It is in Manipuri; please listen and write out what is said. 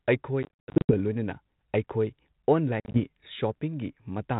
ꯑꯩꯈꯣꯏ ꯑꯗꯨꯒ ꯂꯣꯏꯅꯅ ꯑꯩꯈꯣꯏ ꯑꯣꯟꯂꯥꯏꯟꯒꯤ ꯁꯣꯞꯄꯤꯡꯒꯤ